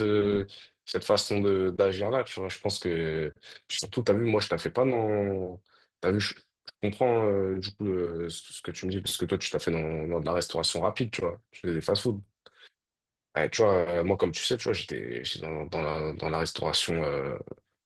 ce, cette façon de d'agir là, tu vois. Je pense que puis surtout, t'as vu, moi, je la fais pas dans. T'as vu, je, je comprends euh, du coup le- ce ce que tu me dis parce que toi, tu t'as fait dans, dans de la restauration rapide, tu vois. Tu fais des fast-food. Ouais, tu vois, euh, moi, comme tu sais, tu vois, j'étais j'étais dans, dans la dans la restauration. euh,